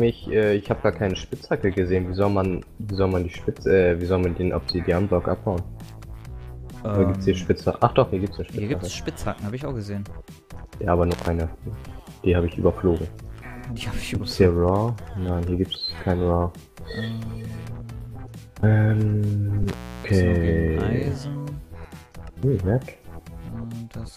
mich, äh, ich habe gar keine Spitzhacke gesehen. Wie soll man, wie soll man die Spitze, äh, wie soll man den Obsidianblock abbauen? Ähm, gibt es hier Spitze? Ach doch, hier gibt's eine Spitze. Hier gibt es Spitzhacken, habe ich auch gesehen. Ja, aber nur eine. Die habe ich überflogen. Die habe ich überflogen. Ist hier Raw? Nein, hier gibt es kein Raw. Ähm, ähm okay. Eisen weg. das